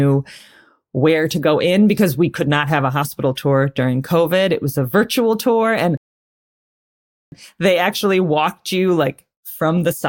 where to go in because we could not have a hospital tour during COVID. It was a virtual tour and they actually walked you like from the